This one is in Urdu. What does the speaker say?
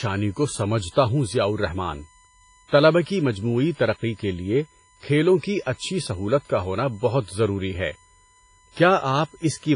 پریشانی کو سمجھتا ہوں، ضیاء الرّحمان۔ طلبہ کی مجموعی ترقی کے لیے کھیلوں کی اچھی سہولت کا ہونا بہت ضروری ہے۔ کیا آپ اِس کی